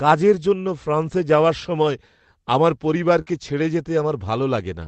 কাজের জন্য ফ্রান্সে যাওয়ার সময় আমার পরিবারকে ছেড়ে যেতে আমার ভালো লাগে না।